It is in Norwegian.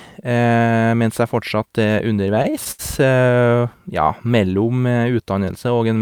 Mens jeg fortsatt er underveis, ja, mellom utdannelse og en